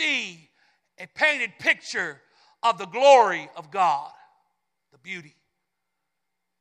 see a painted picture of the glory of God, the beauty.